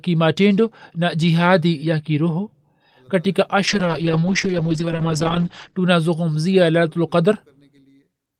kimatendo na jihadi ya kiroho katika ashra ya mwisho ya mwezi wa ramazan tunazungumzia lalatulqadr